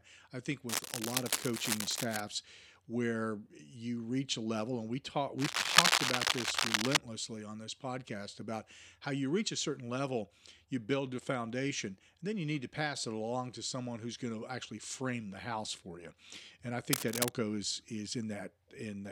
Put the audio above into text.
I think, with a lot of coaching staffs where you reach a level and we talk we've talked about this relentlessly on this podcast about how you reach a certain level you build the foundation and then you need to pass it along to someone who's going to actually frame the house for you and i think that elko is is in that in